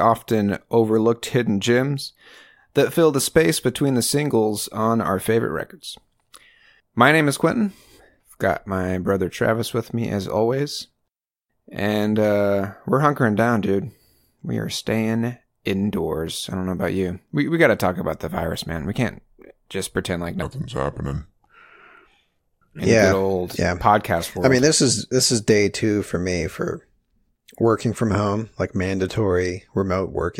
often overlooked hidden gems that fill the space between the singles on our favorite records. My name is Quentin. I've got my brother Travis with me as always. And uh, we're hunkering down, dude. We are staying indoors. I don't know about you. We, we got to talk about the virus, man. We can't just pretend like nothing's happening yeah, old yeah. podcast world. I mean, this is this is day two for me for working from home, like mandatory remote working.